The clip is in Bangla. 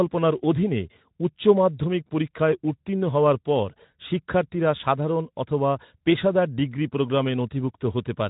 পরিকল্পনার অধীনে, উচ্চ মাধ্যমিক পরীক্ষায় উত্তীর্ণ হওয়ার পর, শিক্ষার্থীরা সাধারণ অথবা পেশাদার ডিগ্রি প্রোগ্রামে নথিভুক্ত হতে পারে।